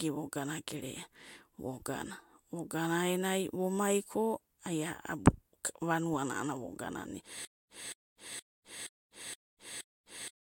vagagerea vogana vogana aenai ai vo mai ko ai aa abu, vanuana a'anana vo ganania,